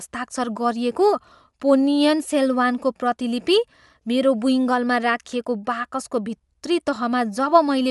हस्ताक्षर गरिएको पोन्नियिन सेल्वानको प्रतिलिपि मेरो बुइँगलमा राखिएको बाकसको भित्री तहमा जब मैले